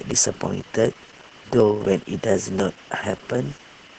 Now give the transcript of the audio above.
disappointed though when IT does not happen